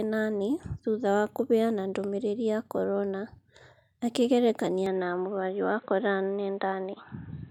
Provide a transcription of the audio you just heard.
thĩĩna-inĩ thutha wa kũheana ndũmĩrĩri ya korona. Akĩgerekania na mũhari wa Koran nenda-inĩ.